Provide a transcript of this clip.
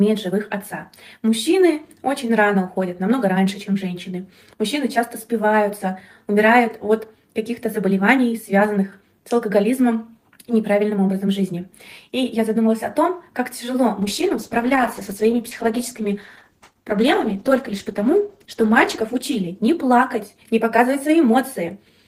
имеют живых отца. Мужчины очень рано уходят, намного раньше, чем женщины. Мужчины часто спиваются, умирают от каких-то заболеваний, связанных с алкоголизмом и неправильным образом жизни. И я задумалась о том, как тяжело мужчинам справляться со своими психологическими проблемами только лишь потому, что мальчиков учили не плакать, не показывать свои эмоции.